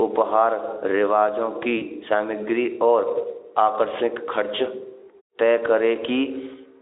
उपहार, रिवाजों की सामग्री और आकर्षक खर्च तय करें कि